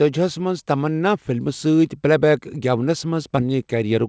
دیوتاجہَس منٛز تمنا فلمہِ سۭتۍ پلے بیک گٮ۪ونَس منٛز پنِنہِ کیریئرُک